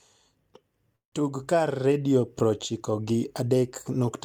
tug kar redio proochiko gi adek nukta